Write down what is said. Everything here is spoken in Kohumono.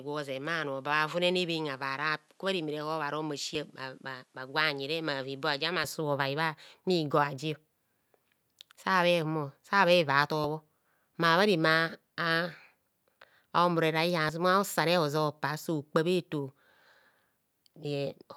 mozen bhanor ba bha vunene ebhen avara bhagwayire mma va ibo bhayian bhasub ovai bhigor ajio sabhe humo sa bheva ator bho ma bha reme a a amurere a'bhihazum a'osare ojo pa so kpa bheto, ehosare